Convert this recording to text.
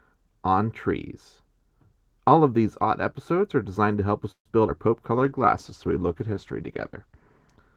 on trees. All of these odd episodes are designed to help us build our Pope Colored Glasses so we look at history together.